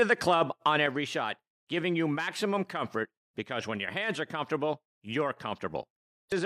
the club on every shot, giving you maximum comfort because when your hands are comfortable, you're comfortable. is